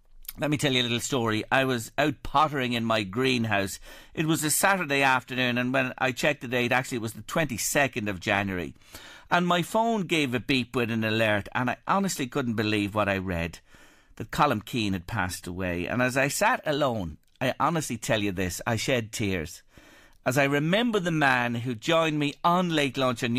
Let me tell you a little story. I was out pottering in my greenhouse. It was a Saturday afternoon, and when I checked the date, actually, it was the 22nd of January. And my phone gave a beep with an alert, and I honestly couldn't believe what I read that Colm Keane had passed away. And as I sat alone, I honestly tell you this, I shed tears. As I remember the man who joined me on late lunch on